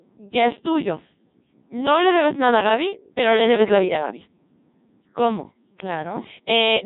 ya es tuyo. No le debes nada a Gaby, pero le debes la vida a Gaby. ¿Cómo? Claro. Eh,